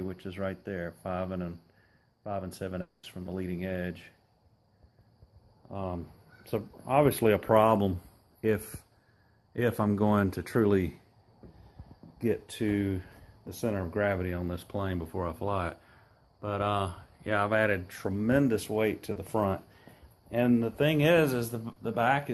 which is right there, five and five and seven from the leading edge. Um, so obviously a problem if if I'm going to truly get to the center of gravity on this plane before I fly it. But uh, yeah, I've added tremendous weight to the front. And the thing is, is the the back